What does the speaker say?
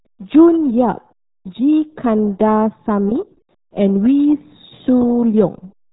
June Yap G Kandasamy and Wee Shoo Leong